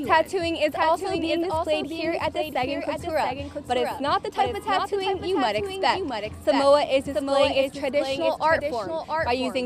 one. Tattooing is also being displayed here at the Sagan Cultura, but it's not the type of tattooing you might expect. Samoa is displaying its traditional art form